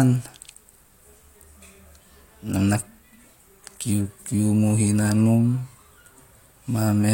nam na kiukiu mohina nom, maa meha